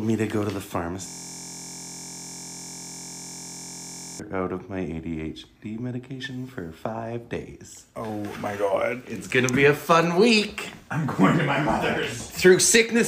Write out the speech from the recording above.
me to go to the pharmacy? they're out of my ADHD medication for five days. Oh my god. It's gonna be a fun week. I'm going to my mother's. Through sickness